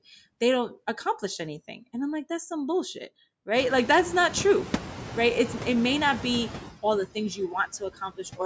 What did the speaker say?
they don't accomplish anything and i'm like that's some bullshit right like that's not true right it's it may not be all the things you want to accomplish or